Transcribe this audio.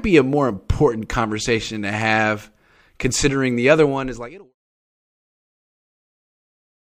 be a more important conversation to have, considering the other one is like it'll work itself out and it's a good problem to have. Losing